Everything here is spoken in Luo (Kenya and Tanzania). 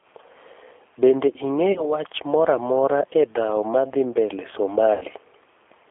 Bende ingeyo wach mora amora e dhawo ma dhi mbele somali?